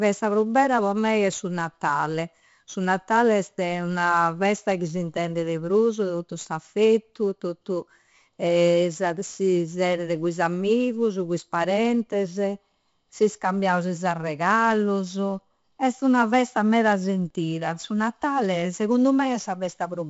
festa pru bella po mei è su Natalle. Su Natalle este una festa chi s'intende de prusu, tottu s'affettu, tottu sa de si d'erere cu is amigusu, cu is parentese. Si scambiausu is arregallusu. Esti una festa meda sentida. Su Natalle, segundu mei, è sa festa pru